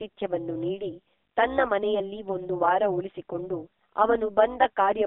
ಆತಿಥ್ಯವನ್ನು ನೀಡಿ ತನ್ನ ಮನೆಯಲ್ಲಿ ಒಂದು ವಾರ ಉಳಿಸಿಕೊಂಡು ಅವನು ಬಂದ ಕಾರ್ಯವನ್ನು